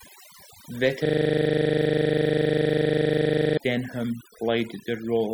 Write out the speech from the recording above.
Veteran Denham played the role